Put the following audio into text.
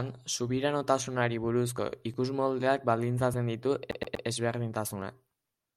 subiranotasunari buruzko ikusmoldeak baldintzatzen ditu ezberdintasunak.